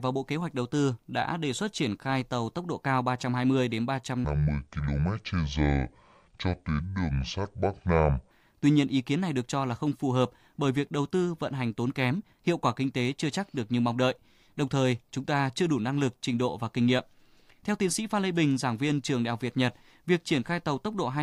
và Bộ Kế hoạch Đầu tư đã đề xuất triển khai tàu tốc độ cao 320 đến 350 km/h cho tuyến đường sắt Bắc Nam. Tuy nhiên, ý kiến này được cho là không phù hợp bởi việc đầu tư vận hành tốn kém, hiệu quả kinh tế chưa chắc được như mong đợi. Đồng thời, chúng ta chưa đủ năng lực, trình độ và kinh nghiệm – theo tiến sĩ Phan Lê Bình, giảng viên trường Đại học Việt Nhật, việc triển khai tàu tốc độ